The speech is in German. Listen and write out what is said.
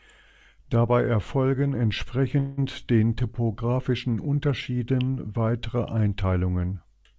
Dabei erfolgen entsprechend den topographischen Unterschieden weitere Einteilungen.